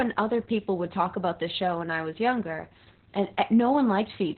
when other people would talk about the show when I was younger, and eh, no one liked Phoebe.